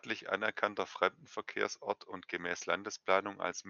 anerkannter Fremdenverkehrsort und gemäß Landesplanung als